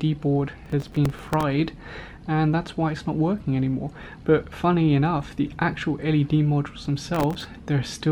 board has been fried and that's why it's not working anymore but funny enough the actual LED modules themselves they're still